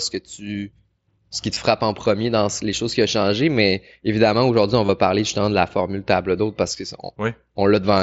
ce que tu, ce qui te frappe en premier dans les choses qui ont changé, mais évidemment aujourd'hui on va parler justement de la formule table d'autres parce que l'a devant